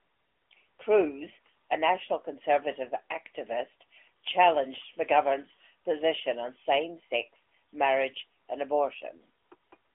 Crews, a national conservative activist, challenged McGovern's positions on same-sex marriage and abortion.